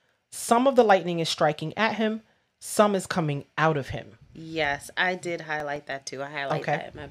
Some of the lightning is striking at him, some is coming out of him. Yes, I did highlight that too. I highlight okay. that in my